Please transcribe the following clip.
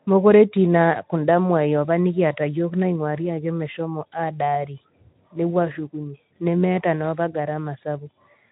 mekure etii naa kunda mwai nikiata apa amu, mekure etii etii naa kunda mwai ap[[a nikiata iyiok nainguari meshomo ake adaari , nepuo aashukunye nemeata naa opa gharama sapuk,